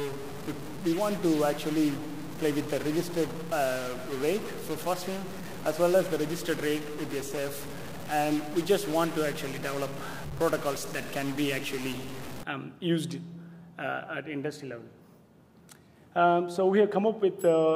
we, we want to actually play with the registered uh, rate for phosphine as well as the registered rate with the SF and we just want to actually develop protocols that can be actually um, used uh, at industry level. Um, so we have come up with a